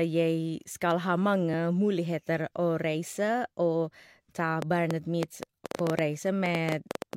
jeg skal ha mange muligheter å reise og ta barnet mitt på reise med